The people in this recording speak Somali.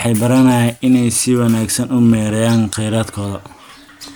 waxay baranayaan inay si wanaagsan u maareeyaan kheyraadkooda.